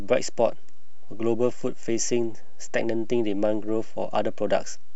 bright spot for global food facing stagnating demand growth for other products